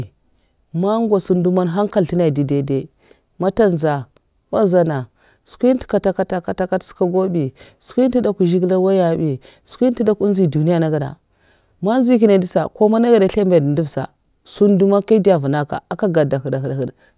man ngwots ndo nman nhankal ntè nga dè daidai manta nza nwa zanna skwi ntè kyat kyta'sa ka nga gau bi zhigilè nwoya skwi ntè duniya nè gada man nzyi nkènna dèsha ko ndo mana ngèda nslèmbad nduvsa sunndè man nkè dèva na ka aka gèdda nhwud nhwud